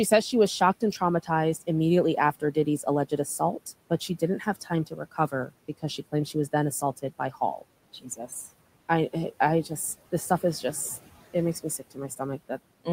says she was shocked and traumatized immediately after Diddy's alleged assault, but she didn't have time to recover because she claims she was then assaulted by Hall. Jesus. I I just this stuff is just it makes me sick to my stomach that mm-hmm.